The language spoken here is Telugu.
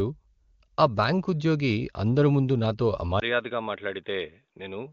ఆ బ్యాంకు ఉద్యోగి అందరి ముందు నాతో అమర్యాదగా మాట్లాడితే నేను